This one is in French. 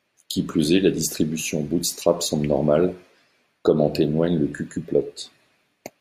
Qui plus est, la distribution bootstrap semble normale, comme en témoigne le qq-plot.